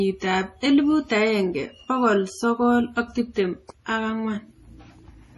1924